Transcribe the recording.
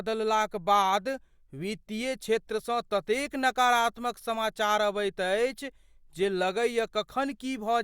बदललाक बाद वित्तीय क्षेत्रसँ ततेक नकारात्मक समाचारक अबैत अछि जे लगैए कखन की भऽ